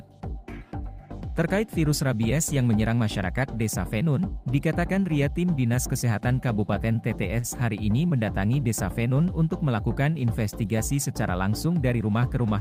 Terkait virus rabies yang menyerang masyarakat Desa Venun, dikatakan Ria Tim Dinas Kesehatan Kabupaten TTS hari ini mendatangi Desa Venun untuk melakukan investigasi secara langsung dari rumah ke rumah